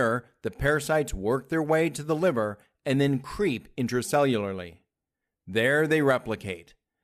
here, the parasites work their way to the liver and then creep intracellularly. There they replicate